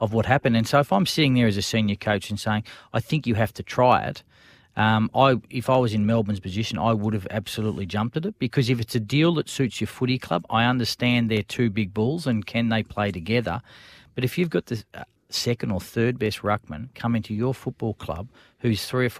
of what happened. And so, if I'm sitting there as a senior coach and saying, "I think you have to try it," Um, I, if I was in Melbourne's position, I would have absolutely jumped at it because if it's a deal that suits your footy club, I understand they're two big bulls and can they play together. But if you've got the second or third best ruckman coming to your football club who's three or